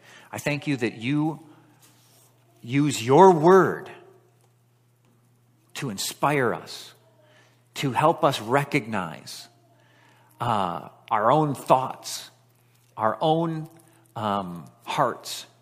I thank you that you use your word to inspire us, to help us recognize uh, our own thoughts, our own um, hearts.